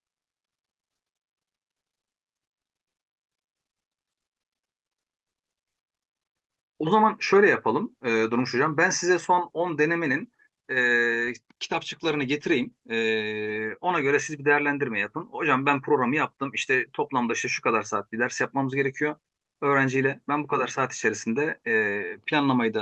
O zaman şöyle yapalım e, Durmuş Hocam. Ben size son 10 denemenin e, kitapçıklarını getireyim. E, ona göre siz bir değerlendirme yapın. Hocam ben programı yaptım. İşte toplamda işte şu kadar saat bir ders yapmamız gerekiyor öğrenciyle. Ben bu kadar saat içerisinde e, planlamayı da